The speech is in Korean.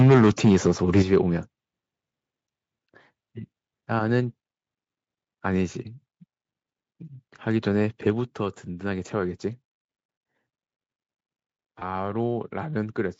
국룰 루틴이 있어서 우리 집에 오면 나는 아니지. 하기 전에 배부터 든든하게 채워야겠지. 바로 라면 끓였지,